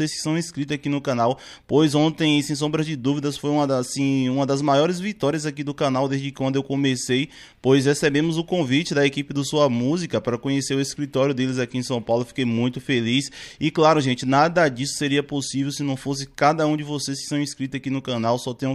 que são inscritos aqui no canal, pois ontem, sem sombra de dúvidas, foi uma das, assim, uma das maiores vitórias aqui do canal desde quando eu comecei, pois recebemos o convite da equipe do Sua Música para conhecer o escritório deles aqui em São Paulo. Fiquei muito feliz. E claro, gente, nada disso seria possível se não fosse cada um de vocês que são inscritos aqui no canal. Só tenho